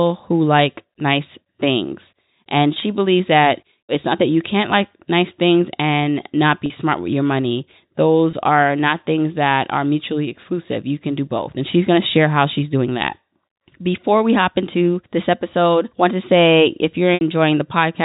who like nice things. And she believes that it's not that you can't like nice things and not be smart with your money. Those are not things that are mutually exclusive. You can do both. And she's going to share how she's doing that. Before we hop into this episode, want to say if you're enjoying the podcast,